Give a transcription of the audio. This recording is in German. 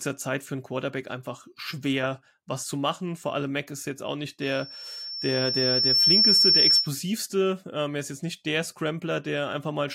Zeit für einen Quarterback einfach schwer, was zu machen. Vor allem Mac ist jetzt auch nicht der, der, der, der flinkeste, der explosivste. Ähm, er ist jetzt nicht der Scrambler, der einfach mal